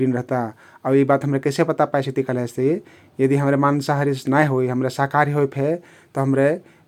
रहता आउ यि बात हमरे कैसे पता पाइ सक्ती कहलेसे यदि हम्रे मान्साहारी नाई होइ साकाहारी होइ फे तउ हम्रे